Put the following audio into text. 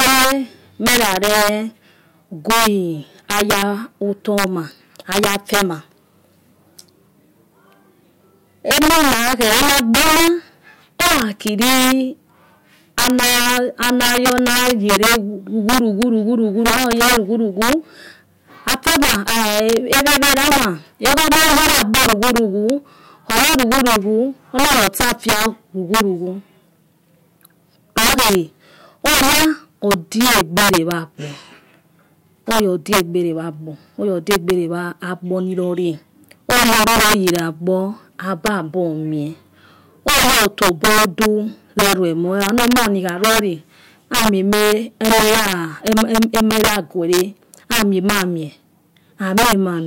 mayare kwi. aya otoma. aya ofemai. eminakue. ona. ogbona owakile. anayona wele khurukhuro. khuru khuru khuru. afemai khe wo erema ekhonoyele agbor rukhu rukhu ono. aya otsa fia rukhu rukhu. lohi oya odia egbere agbor oya odia egbere agba oya odia egbere agbornilore. oyalulo yela agbor ababume oya otso obo. udu. reluemo. onomona ikoro luoli. aniemaya guere. amiemamin. amuam